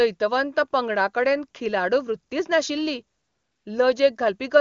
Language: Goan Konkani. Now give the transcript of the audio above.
जैतवंत पंगडाकडेन खिलाडू वृत्तीच नाशिल्ली, लजेक घालपी